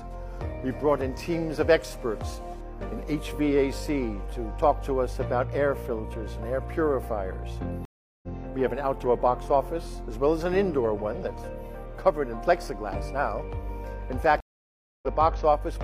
We brought in teams of experts in HVAC to talk to us about air filters and air purifiers. We have an outdoor box office as well as an indoor one that's covered in plexiglass now. In fact, the box office,